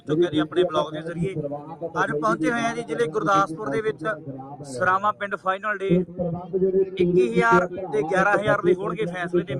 ਚੁੱਕੇ ਜੀ ਆਪਣੇ ਬਲੌਗ ਦੇ ਜ਼ਰੀਏ ਅੱਜ ਪਹੁੰਚੇ ਹੋਏ ਆ ਜੀ ਜ਼ਿਲ੍ਹੇ ਗੁਰਦਾਸਪੁਰ ਦੇ ਵਿੱਚ ਸਰਾਵਾ ਪਿੰਡ ਫਾਈਨਲ ਡੇ 21000 ਤੇ 11000 ਦੇ ਹੋਣਗੇ ਫੈਸਲੇ ਤੇ